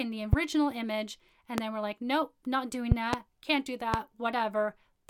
the original image and then we're like, nope, not doing that, can't do that, whatever.